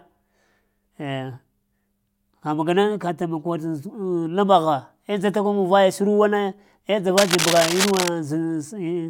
eh ka-maga-ka temaka't lambagha eh dzataka muvaya shiruwana eh dzavadzi bua inuwa zəɗ-sənukana